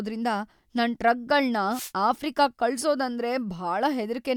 ಇರೋದ್ರಿಂದ ನನ್ ಟ್ರಕ್‌ಗಳ್ನ ಆಫ್ರಿಕಾಗ್ ಕಳ್ಸೋದಂದ್ರೆ ಭಾಳ ಹೆದ್ರಿಕೆ